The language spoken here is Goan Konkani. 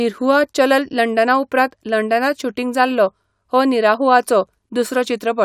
निरहुआ चलल लंडना उपरांत लंडनांत शुटींग जाल्लो हो निराहुआचो दुसरो चित्रपट.